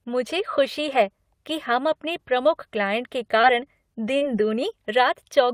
मुझे खुशी है कि हम अपने प्रमुख क्लाइंट के कारण दिन दूनी रात चौगुनी